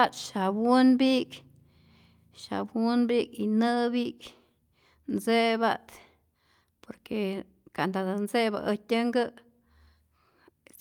syapunpi'ksyapunpi'k y nä'pi'k, ntze'pa't por que ka'ntatä ntze'pa äjtyä nkä'